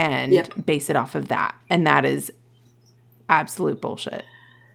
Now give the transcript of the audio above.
and yep. base it off of that. And that is absolute bullshit.